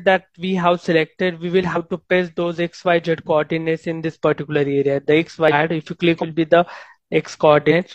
that we have selected, we will to paste those xyz coordinates in this particular area, the xyz add, if you click will be the x coordinate,